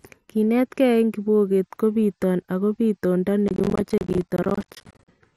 Kinetkee en kibokeet ko bitoon ak bitoonda ne makimache kitorooch